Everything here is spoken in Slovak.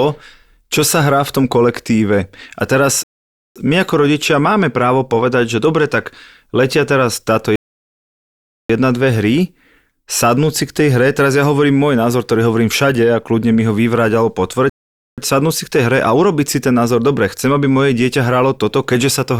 to, čo sa hrá v tom kolektíve. A teraz my ako rodičia máme právo povedať, že dobre, tak letia teraz táto jedna, dve hry, sadnúť si k tej hre, teraz ja hovorím môj názor, ktorý hovorím všade a kľudne mi ho vyvrať alebo potvrdiť, sadnúť si k tej hre a urobiť si ten názor, dobre, chcem, aby moje dieťa hralo toto, keďže sa to